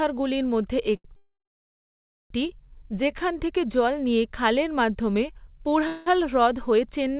জলাধারগুলির মধ্যে একটি, যেখান থেকে জল নিয়ে খালের মাধ্যমে পুঢ়াল হ্রদ হয়ে চেন্নাই